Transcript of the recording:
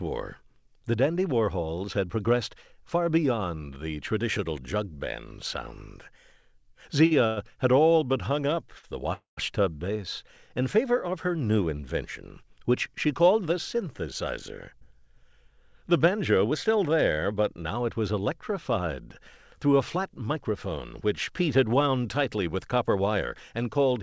War, the Dandy Warhols had progressed far beyond the traditional jug band sound. Zia had all but hung up the washtub bass in favor of her new invention, which she called the synthesizer. The banjo was still there, but now it was electrified through a flat microphone which Pete had wound tightly with copper wire and called